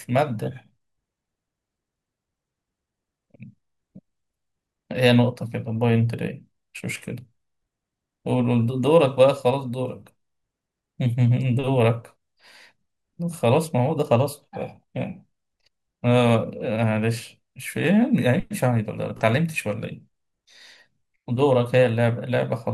مادة هي نقطة كده بوينت ليه مش مشكلة قول قول د- دورك بقى خلاص دورك دورك خلاص ما هو ده خلاص يعني، آه آه، معلش مش فاهم يعني مش عارف ولا اتعلمتش ولا إيه؟ دورك هي اللعبة اللعبة